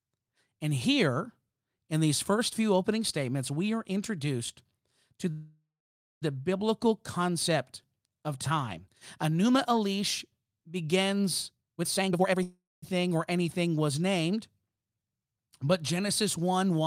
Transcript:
And here, in these first few opening statements, we are introduced to the biblical concept of time. Anuma Elish begins with saying before everything or anything was named, but Genesis 1